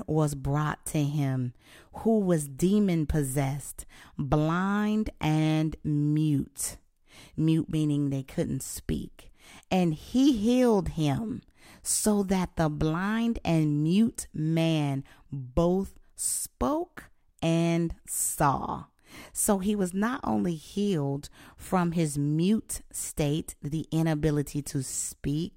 was brought to him who was demon possessed, blind and mute. Mute meaning they couldn't speak. And he healed him so that the blind and mute man both spoke and saw. So he was not only healed from his mute state, the inability to speak,